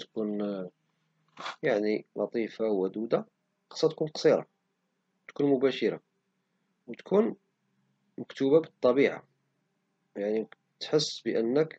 كتكون يعني لطيفة وودودة خصها تكون قصيرة ومباشرة او تكون مكتوبة بالطبيعة يعني تحس انك